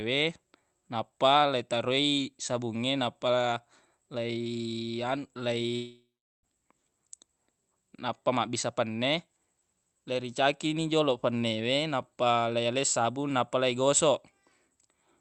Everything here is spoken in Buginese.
we nappa leitaroi sabungnge nappa leiyan- leilojang nappa mabbissa penne leiricaki ni joloq fenne we nappa yaleng sabung nappa leigosoq